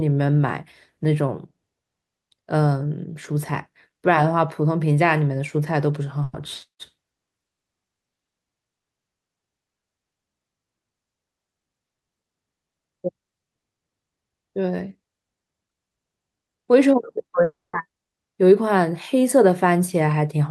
里面买那种嗯蔬菜，不然的话，普通平价里面的蔬菜都不是很好吃。对，我一直有有一款黑色的番茄还挺